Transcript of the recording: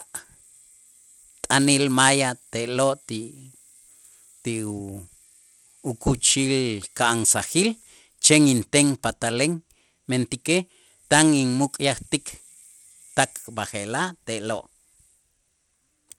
t'anil maya te'lo' ti ti u- ukuuchil ka'ansajil chen inten patalen, mentäkej tan inmuk'yajtik tak b'aje'laj te'lo'.